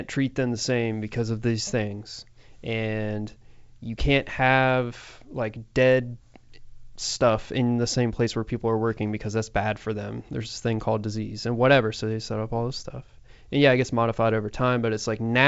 treat them the same because of these things. And you can't have like dead stuff in the same place where people are working because that's bad for them. There's this thing called disease and whatever. So they set up all this stuff. And yeah, it gets modified over time, but it's like